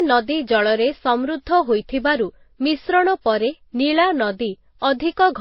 ନଦୀ ଜଳରେ ସମୃଦ୍ଧ ହୋଇଥିବାରୁ ମିଶ୍ରଣ ପରେ ନୀଳା ନଦୀ ଅଧିକ